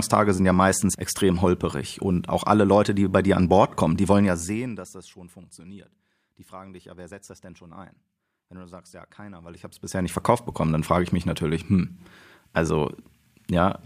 Anfangstage sind ja meistens extrem holperig und auch alle Leute, die bei dir an Bord kommen, die wollen ja sehen, dass das schon funktioniert. Die fragen dich ja, wer setzt das denn schon ein? Wenn du sagst, ja, keiner, weil ich habe es bisher nicht verkauft bekommen, dann frage ich mich natürlich, hm, also ja,